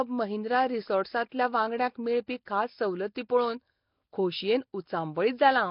महिंद्रा रिसॉर्ट्सांतल्या वांगड्यांक मेळपी खास सवलती पळोवन खोशयेन उचांबळीत जालां हांव.